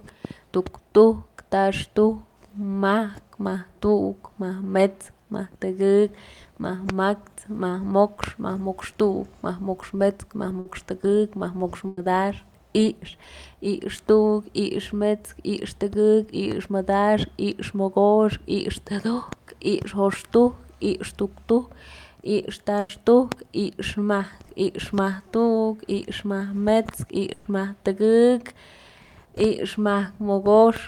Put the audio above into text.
tuktujk, taxtujk, majkë, majk tu'uk, majk mets'kë, majk met'skë tëkëk, majk ma'ax, majk mo'ox, majk mo'ox tu'uk, majk mo'ox met'skë, majk mo'ox tëkëk, majk mo'ox madaxkë, i'ixë, i'ixë tu'uk, i'ixë met'skë, i'ixë tëgëk, i'ixë madaxkë, i'ixëmogoxkë, i'ixë tudujkë, i'ixë juxtukë, i'ixë tuktujk, i'ixë taxtujk, i'ixë majkë, i'ixë majk tu'uk, i'ixë majk met'skë, i'ixë majk tëkëk, i'ixë majk mogoxkë.